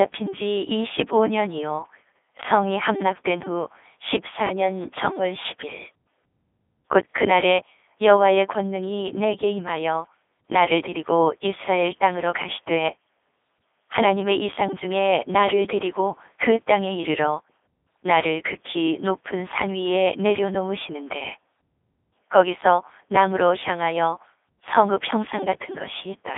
지 25년이요. 성이 함락된 후 14년 정월 10일. 곧 그날에 여호와의 권능이 내게 임하여 나를 데리고 이스라엘 땅으로 가시되 하나님의 이상 중에 나를 데리고 그 땅에 이르러 나를 극히 높은 산 위에 내려놓으시는데 거기서 나무로 향하여 성읍 형상 같은 것이 있더라.